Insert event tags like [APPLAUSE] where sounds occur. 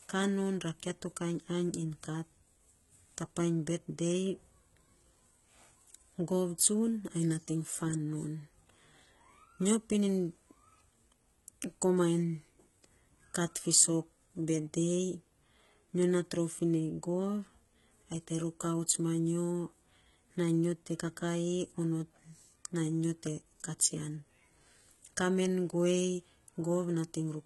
Kainon ra kia tu kainy ainy iny kat ta painy bet dei. Gov tsun ai nating faan non. [NOISE] nyo pinin komaing kat fiisok bet dei, nyo nat rou fi nei, gov ai te rukauts ma nyo nai nyo te kakaii onot nainy nyo te katsian kaamen guei gov nating